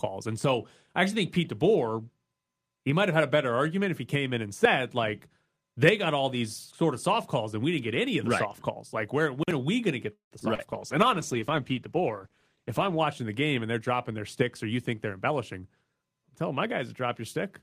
calls. And so I actually think Pete DeBoer, he might have had a better argument if he came in and said like they got all these sort of soft calls and we didn't get any of the right. soft calls. Like where when are we going to get the soft calls? And honestly, if I'm Pete DeBoer, if I'm watching the game and they're dropping their sticks or you think they're embellishing, tell my guys to drop your stick.